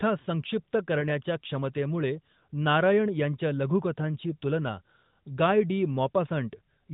संक्षिप्त करण्याच्या क्षमतेमुळे नारायण यांच्या लघुकथांची तुलना गाय डी मॉपासंट